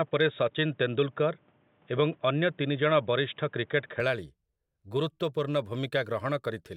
ପରେ ସଚିନ୍ ତେନ୍ଦୁଲ୍‌କର୍‌ ଏବଂ ଅନ୍ୟ ତିନି ଜଣ ବରିଷ୍ଠ କ୍ରିକେଟ୍ ଖେଳାଳି ଗୁରୁତ୍ୱପୂର୍ଣ୍ଣ ଭୂମିକା ଗ୍ରହଣ କରିଥିଲେ